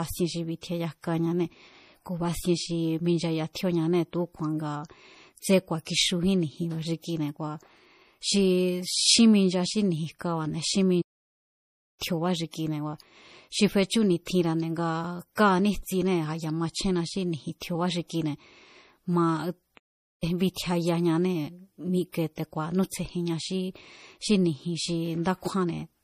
basien xi bitjiaya jkañanée̱ ku̱ basien xi minchaya tjíóñanée̱ tu̱úku̱a̱n nga tsé ku̱a̱kixujín ni̱ji̱nba̱ xi kuine̱ te̱ku̱a̱ xi xín minchaa xí ni̱ji̱n jkaba̱ xín minchaa tjiobá xi kine̱ ngua̱ xi fechú ni̱tjinra̱ne̱ nga káaní jtsinée̱ a̱ ya̱ machjenna xí ni̱ji̱n tjiobá xi kine̱ ma betjiayañanée̱ te̱ku̱a̱ nútsjejinña xí ni̱ji̱n xi ndá kjúánne̱